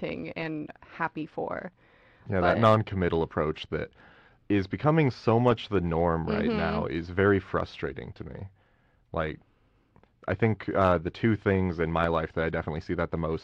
and happy for. Yeah, but... that non committal approach that is becoming so much the norm right mm-hmm. now is very frustrating to me. Like, I think uh, the two things in my life that I definitely see that the most